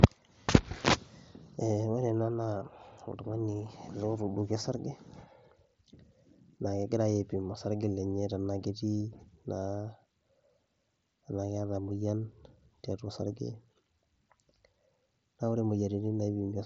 Ee ore ena naa oltungani ele otuuduoki osarge, na kegira aipim osarge lenye tanaa ketii naa tanaa keeta emoyian tiatua osarge, na ore moyiaritin naipimi